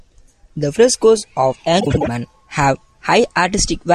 The Frescos of young women have high artistic